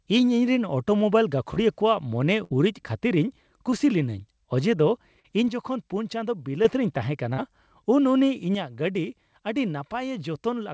ᱤᱧ ᱤᱧᱨᱮᱱ ᱚᱴᱳᱢᱳᱵᱟᱭᱤᱞ ᱜᱟᱹᱠᱷᱩᱲᱤᱭᱟᱹ ᱠᱚᱣᱟᱜ ᱢᱚᱱᱮ ᱩᱨᱤᱡᱽ ᱠᱷᱟᱹᱛᱤᱨᱤᱧ ᱠᱩᱥᱤ ᱞᱤᱱᱟᱹᱧ ᱚᱡᱮᱫᱚ ᱤᱧ ᱡᱚᱠᱷᱚᱱ ᱔ ᱪᱟᱸᱫᱚ ᱵᱤᱞᱟᱹᱛ ᱨᱤᱧ ᱛᱟᱦᱮᱸ ᱠᱟᱱᱟ ᱩᱱ ᱩᱱᱤ ᱤᱧᱟᱹᱜ ᱜᱟᱹᱰᱤ ᱟᱹᱱᱤ ᱱᱟᱯᱟᱭᱮ ᱡᱚᱛᱚᱱ ᱟᱠᱟᱫᱟ